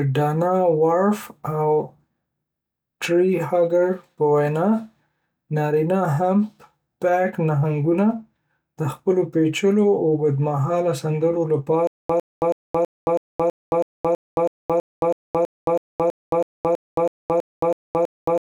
ډانا وارف او ټری هاګر په وینا، نارینه همپ بیک نهنګونه د خپلو پیچلو او اوږدمهاله سندرو لپاره